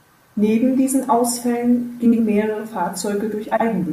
Neben diesen Ausfällen gingen mehrere Fahrzeuge durch Eigenbeschuss